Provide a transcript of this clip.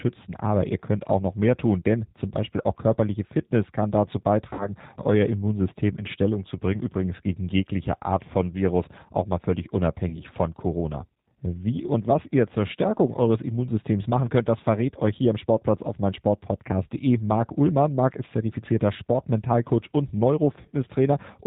schützen. Aber ihr könnt auch noch mehr tun, denn zum Beispiel auch körperliche Fitness kann dazu beitragen, euer Immunsystem in Stellung zu bringen. Übrigens gegen jegliche Art von Virus, auch mal völlig unabhängig von Corona. Wie und was ihr zur Stärkung eures Immunsystems machen könnt, das verrät euch hier am Sportplatz auf meinsportpodcast.de. Marc Ullmann. Marc ist zertifizierter Sportmentalcoach und Neurofitnesstrainer